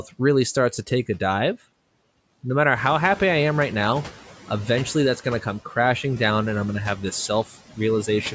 really starts to take a dive, no matter how happy I am right now, eventually that's going to come crashing down and I'm going to have this self realization